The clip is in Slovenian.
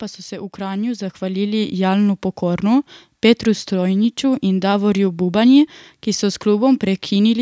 pa so se v Kranju zahvalili Jalnu Pokornu, Petru Stojniču in Davorju Bubanji, ki so s klubom prekinili